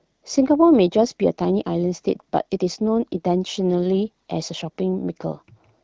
Singapore may just be A tiny island state but IT is known internationally as A shopping mecca